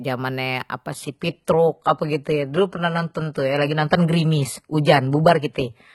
zamannya apa si pitruk ape gitu pernah nonton tuh lagi nonton gerimis hujan bubar gitu